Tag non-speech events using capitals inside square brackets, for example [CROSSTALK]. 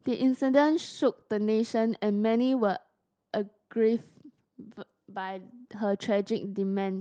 the incident shook the nation and many were [UNINTELLIGIBLE] by her tragic demise